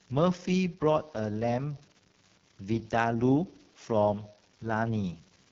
Murphy brought a Lamb Vindaloo from Lainey